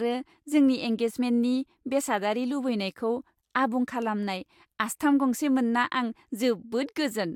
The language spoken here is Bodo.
आरो जोंनि एंगेजमेन्टनि बेसादारि लुबैनायखौ आबुं खालामनाय आस्थाम गंसे मोन्ना आं जोबोद गोजोन।